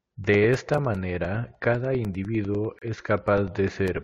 De esta manera, cada individuo es capaz de ser